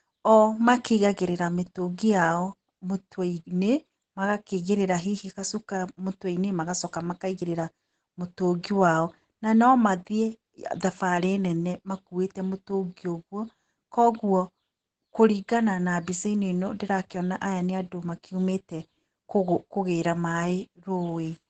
O makĩigagĩrĩra mĩtũngi yao mũtwe -inĩ, magakĩigĩrĩra gacuka mũtwe -inĩ magacoka makaigĩrĩra mũtũngi wao. Nano mathiĩ thabarĩ nene makuĩte mũtũngi ũguo, koguo, kũringana na mbica-inĩ ĩno ndĩrakĩona aya nĩ andũ makiumĩte, kũgĩra maĩ rũĩ.